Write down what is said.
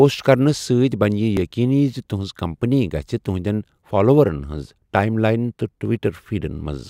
post کرنہٕ سۭتۍ بَنہِ یہِ یٔقیٖنی زِ تُہٕنٛز کمپٔنی گَژھِ تُہنٛدیٚن فالووَرن ہِنٛزِ ٹایِم لاینہِ تہٕ ٹُوِٹَر فیٖڈن منٛز